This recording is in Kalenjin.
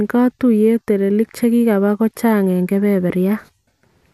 katuyeet teleliik chekibaa ko chang en kebeberyat